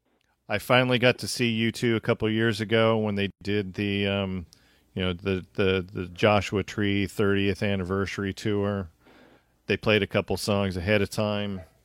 I finally got to see U2 a couple years ago when they did the, um, you know, the, the the Joshua Tree 30th anniversary tour. They played a couple songs ahead of time